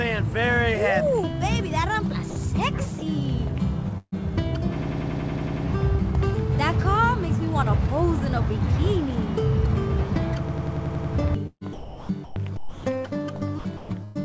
man very happy. Ooh, baby, that sexy. That car makes me want to pose in a bikini.